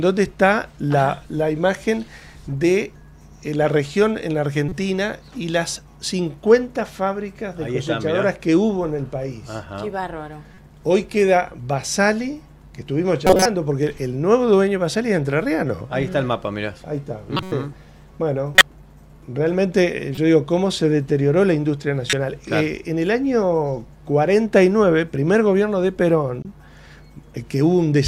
donde está la, imagen de eh, la región en la Argentina y las 50 fábricas de cosechadoras que hubo en el país. Qué bárbaro. Hoy queda Basali, que estuvimos charlando, porque el nuevo dueño de Basali es entrerriano. Ahí está el mapa, mirá. Ahí está, ¿viste? Bueno, realmente eh, yo digo, ¿cómo se deterioró la industria nacional? Eh, en el año 49, primer gobierno de Perón, que hubo un